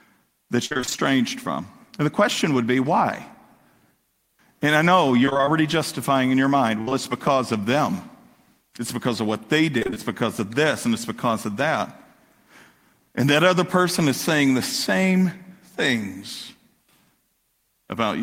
that you're estranged from? And the question would be, why? And I know you're already justifying in your mind, well, it's because of them. It's because of what they did. It's because of this, and it's because of that. And that other person is saying the same things about